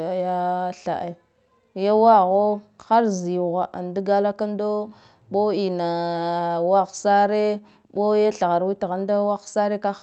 ya tha ya ai, waho hal ziwa dgala kando ɓo ina wahsare boya thhar withando wahsare ka